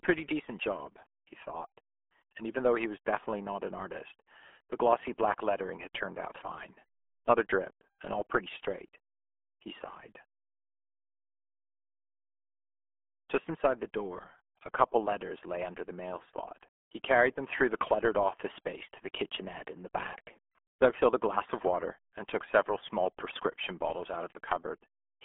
pretty decent job, he thought. And even though he was definitely not an artist, the glossy black lettering had turned out fine. Not a drip, and all pretty straight. He sighed. Just inside the door, a couple letters lay under the mail slot. He carried them through the cluttered office space to the kitchenette in the back. Doug filled a glass of water and took several small prescription bottles out of the cupboard.